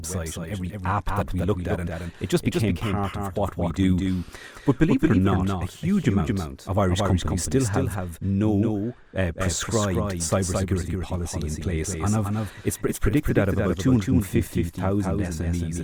website and every app that we looked at, and it just became part of what we do. But believe it or not, a huge amount of Irish companies still have no uh, prescribed cybersecurity policy in place. And of, it's, it's predicted that of about 250,000 SMEs,